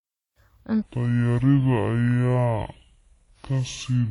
Cunto yarida ayaa ka sii